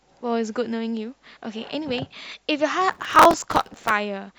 !wow! it is good knowing you okay anyway if your house caught fire